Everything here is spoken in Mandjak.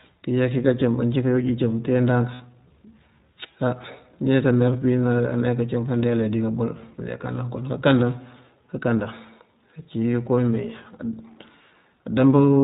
ţindiyá ţí ací kaayooj icimp tee ndank, á ineeţa awín nayá káancimp nandeelan dí ubol. Kákanda, kákanda ací kowí mee andëëmb